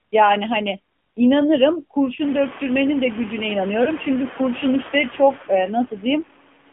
yani hani inanırım kurşun döktürmenin de gücüne inanıyorum. Çünkü kurşun işte çok e, nasıl diyeyim